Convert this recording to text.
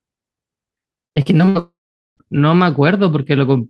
Es que no me, ac- no me acuerdo porque lo